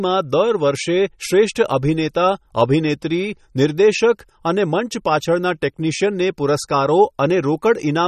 દર વર્ષે શ્રેષ્ઠ અભિનેતા, અભિનેત્રી, નિર્દેશક અને મંચ પાછળના ટેકનિશ્યિનને પુરસ્કારો અને રોકડ